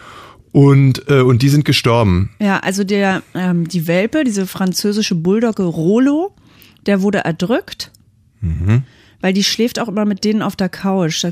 Und, äh, und die sind gestorben. Ja, also der, ähm, die Welpe, diese französische Bulldogge Rolo, der wurde erdrückt. Mhm. Weil die schläft auch immer mit denen auf der Couch. Das